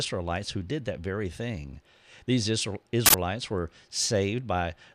Israelites who did that very thing. These Israelites were saved by